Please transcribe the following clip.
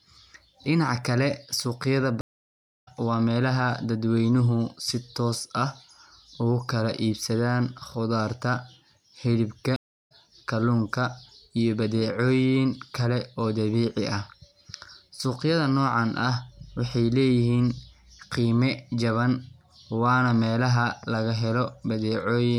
Dhinaca kale, suuqyada waa meelaha dadweynuhu si toos ah ugu kala iibsadaan khudaarta, hilibka, kalluunka, iyo badeecooyin kale oo dabiici ah. Suuqyada noocan ah waxay leeyihiin qiime jaban, waana meelaha laga helo badeecooyin